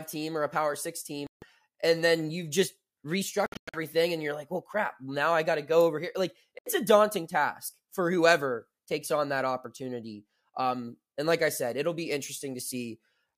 team or a power six team. And then you've just restructured everything and you're like, well, crap, now I got to go over here. Like it's a daunting task for whoever takes on that opportunity. Um, and like I said, it'll be interesting to see